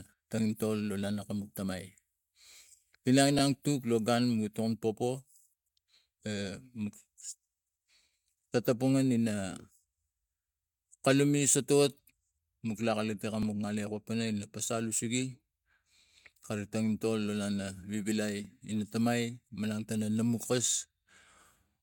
tonginta lo lana nuk tamai. Inang inang tuk lo gun motongit popo e latapungan ina kalume sotot muk lak alu ina lana pana ina pasal usege kari tongintol lo lana vivilai ina tamai manang tara manukas